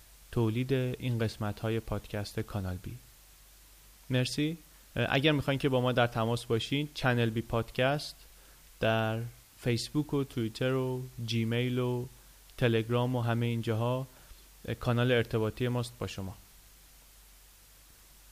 تولید این قسمت های پادکست کانال بی مرسی اگر میخواین که با ما در تماس باشین چنل بی پادکست در فیسبوک و توییتر و جیمیل و تلگرام و همه اینجاها کانال ارتباطی ماست با شما